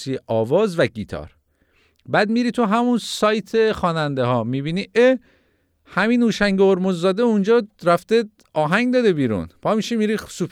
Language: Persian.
آواز و گیتار بعد میری تو همون سایت خواننده ها میبینی اه همین هوشنگ هرمزاده اونجا رفته آهنگ داده بیرون پا میشه میری